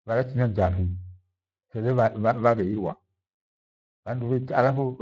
bharachinjwa njafi there bhasheirwa, bhandu bhecha alafu